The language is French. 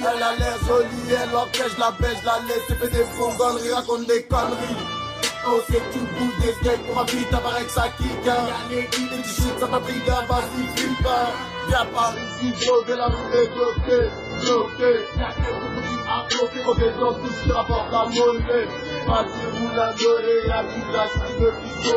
Elle a l'air jolie, elle empêche la bêche, la laisse c'est fait des fongonneries, raconte des conneries Oh c'est tout bout des steaks pour un vite apparaît que ça kick hein. Y'a les guides et du shit ça t'intrigue ah, vas-y flippe pas Viens par ici droguer la rue est bloquée, bloquée Y'a quelques qui à croquer, croquer dans tout ce qui rapporte la monnaie Passez-vous roule doré, y'a du Jack qui veut picoler